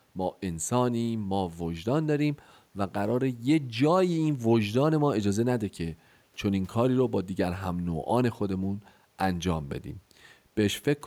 ما انسانیم ما وجدان داریم و قرار یه جایی این وجدان ما اجازه نده که چون این کاری رو با دیگر هم نوعان خودمون انجام بدیم بهش فکر